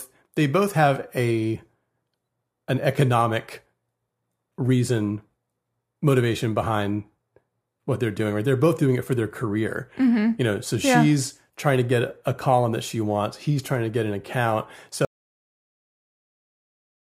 they both have a an economic reason motivation behind what they're doing right they're both doing it for their career mm-hmm. you know so yeah. she's trying to get a column that she wants. He's trying to get an account. So